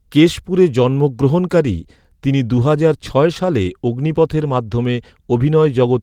কেশপুরে জন্মগ্রহণকারী, তিনি দুহাজার ছয় সালে অগ্নিপথের মাধ্যমে অভিনয় জগতে